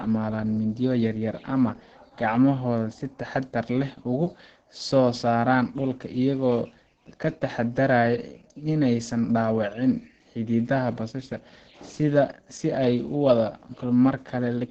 isticmaalaan mindiyo yar-yar ama gacmahooda si ay si taxaddar leh uga soo saaraan dhulka, iyagoo ka taxaddaraya in aysan dhaawicin xididada basasha si ay u sii waarato marka la